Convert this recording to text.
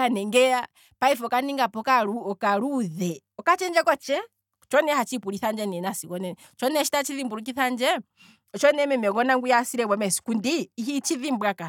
ngiya, payife okaninga okaluudhe, okatshendje kotshee? Otsho nee hatshi ipulithandje ne sigo onena, sho ne tatshi dhimbulukithandje oshi memegona ngwiya asile mesiku ndi, ihi tshidhimbwa ka,